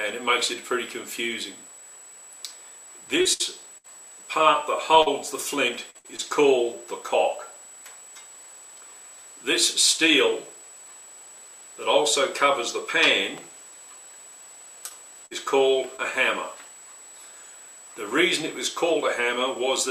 and it makes it pretty confusing. This part that holds the flint is called the cock. This steel that also covers the pan is called a hammer. The reason it was called a hammer was